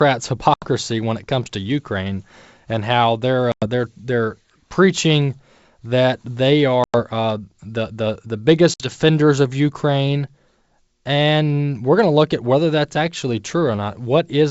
hypocrisy when it comes to Ukraine and how they're they're they're preaching that they are uh, the the the biggest defenders of Ukraine, and we're going to look at whether that's actually true or not. What is